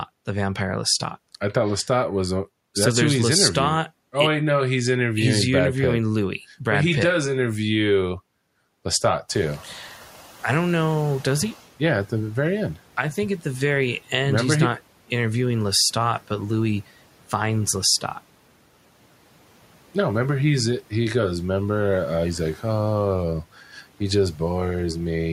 the vampire Lestat. I thought Lestat was a. so there's Lestat. Oh, wait, no, he's interviewing. He's Brad interviewing Pitt. Louis. Brad. But he Pitt. does interview Lestat too. I don't know. Does he? Yeah, at the very end. I think at the very end, Remember he's he- not interviewing Lestat, but Louis finds Lestat. No, remember he's he goes. Remember uh, he's like, oh, he just bores me,